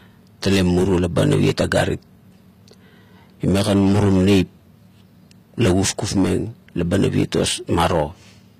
talekan mumurie la ba nauriet agarit. Imekan mumurum nuip la ba kufkufmeng la ba naviet o maro